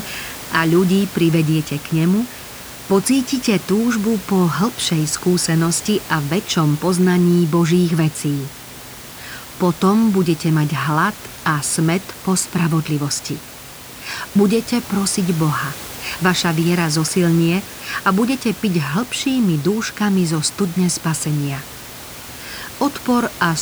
a ľudí privediete k nemu, pocítite túžbu po hĺbšej skúsenosti a väčšom poznaní Božích vecí. Potom budete mať hlad a smet po spravodlivosti. Budete prosiť Boha, vaša viera zosilnie a budete piť hĺbšími dúškami zo studne spasenia – Odpor a